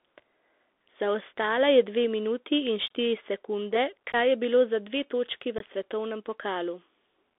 Zaostala je dve minuti in štiri sekunde, kar je bilo za dve točki v svetovnem pokalu.